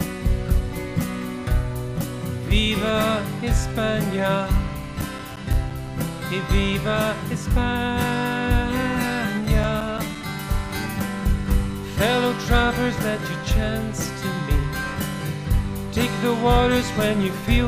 Viva España! viva España! Fellow travelers, that you chance to meet. Take the waters when you feel